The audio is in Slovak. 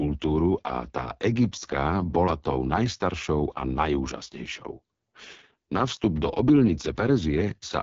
kultúru a tá egyptská bola tou najstaršou a najúžasnejšou. Na vstup do obilnice Perzie sa